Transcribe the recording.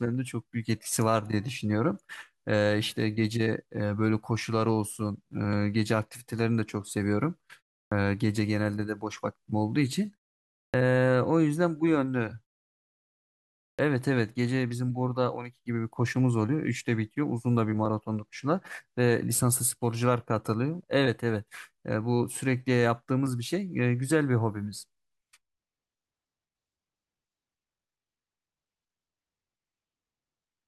çok büyük etkisi var diye düşünüyorum. Ee, işte gece e, böyle koşuları olsun, e, gece aktivitelerini de çok seviyorum. Ee, gece genelde de boş vaktim olduğu için. Ee, o yüzden bu yönlü Evet evet gece bizim burada 12 gibi bir koşumuz oluyor. üçte bitiyor. Uzun da bir maratonlu koşular ve lisanslı sporcular katılıyor. Evet evet E, bu sürekli yaptığımız bir şey. E, güzel bir hobimiz.